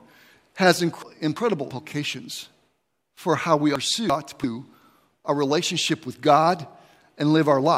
has incredible implications for how we ought to pursue a relationship with God and live our